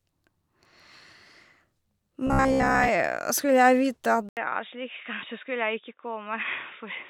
Nei, jeg skulle jeg vite at det er slik, kanskje skulle jeg ikke komme, for å